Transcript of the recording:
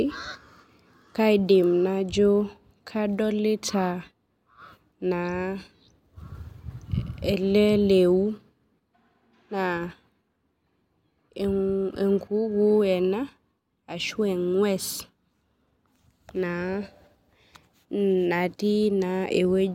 kaidim najo kadolta na ele leuu na enkuku ena ashu engwes na natii na ewuji